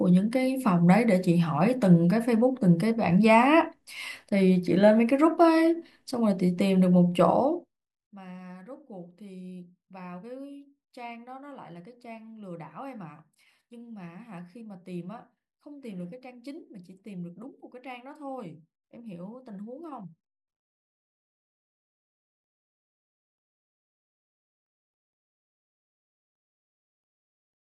của những cái phòng đấy để chị hỏi từng cái Facebook từng cái bảng giá thì chị lên mấy cái group ấy xong rồi chị tìm được một chỗ mà rốt cuộc thì vào cái trang đó nó lại là cái trang lừa đảo em ạ nhưng mà hả khi mà tìm á không tìm được cái trang chính mà chỉ tìm được đúng một cái trang đó thôi em hiểu tình huống không